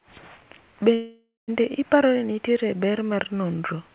bende iparo ni nitiere ber mar nonro?